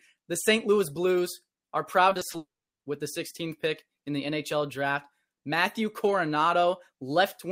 the St. Louis Blues are proud to select with the 16th pick in the NHL draft Matthew Coronado, left